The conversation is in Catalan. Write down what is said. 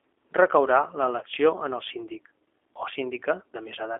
recaurà l'elecció en el síndic o síndica de més